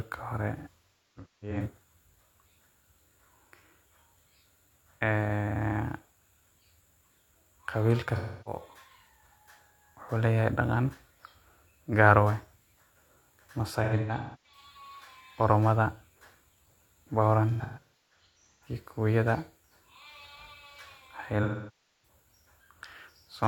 dadka hora sameyeen. Ee qabil wuxu leyahay daqan gaar u eeh Massaida da Oromada Boranta kukuyada waxay